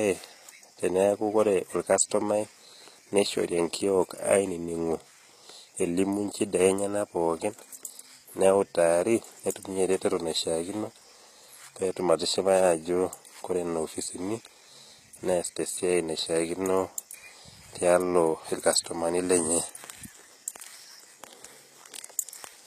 teneaku ore olkastomai neishori enkiok aininigu elimu inchidai enyena pooki, neutari eretoto naishaakino ,pee etum atishipai ajo Kore Nena kopisini inyi neasita esiai naishaakino tialo ilkastomani lenye.